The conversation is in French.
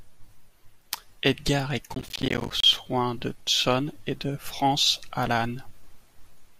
Edgar est confié aux soins de John et Frances Allan.